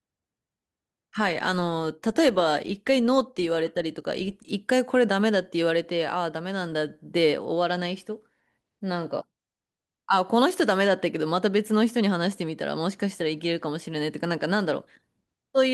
はい、あの、例えば、一回ノーって言われたりとか、い一回これダメだって言われて、ああ、ダメなんだで終わらない人なんか、ああ、この人ダメだったけど、また別の人に話してみたら、もしかしたらいけるかもしれないとか、なんかなんだろう、そうい